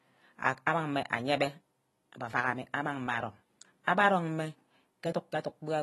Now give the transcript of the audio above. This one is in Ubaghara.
amang mme ayebe abbe avacg rame amang mme arong abbe arong mme ke edug-edug gba-boo,